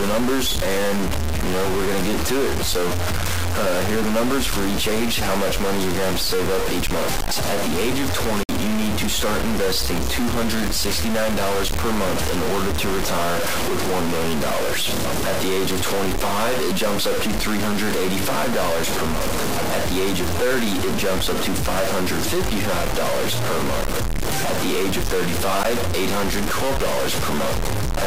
the numbers and, you know, we're going to get to it. So uh, here are the numbers for each age, how much money you're going to have to save up each month. At the age of 20, you need to start investing $269 per month in order to retire with $1 million. At the age of 25, it jumps up to $385 per month. At the age of 30, it jumps up to $555 per month. At the age of 35, $812 per month. At